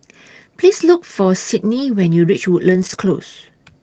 Please Look For Sydnee when YOU REACH Woodlands Close